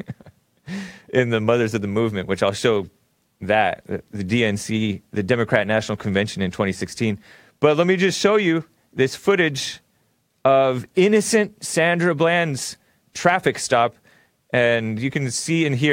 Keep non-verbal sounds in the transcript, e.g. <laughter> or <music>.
<laughs> in the Mothers of the Movement, which I'll show that, uh, the DNC, the Democrat National Convention in 2016. But let me just show you this footage of innocent Sandra Bland's traffic stop. And you can see and